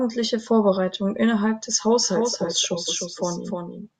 ordentliche Vorbereitungen innerhalb des Haushaltsausschusses vornehmen.